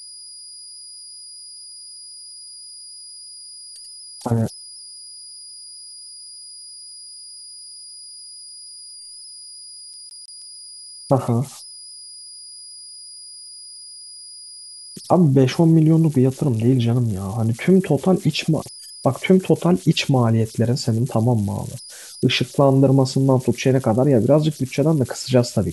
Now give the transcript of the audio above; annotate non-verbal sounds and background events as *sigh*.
Hani *laughs* Abi beş on milyonluk bir yatırım değil canım ya. Hani tüm total iç ma bak tüm total iç maliyetlerin senin tamam mı abi? Işıklandırmasından tut şeye kadar ya birazcık bütçeden de kısacağız tabii